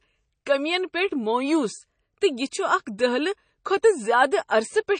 کٔمِین پیٹھ مویوٗس تہٕ یہ چھ اکہ دٔہلہٕ کھۄتہٕ زیادٕ عرصہٕ پٮ۪ٹھہٕ